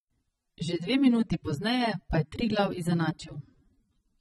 Že dve minuti pozneje pa je Triglav izenačil.